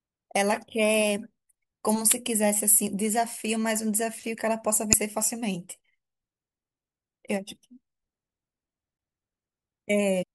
Ela quer, como se quisesse, assim, desafio, mas um desafio que ela possa vencer facilmente. É,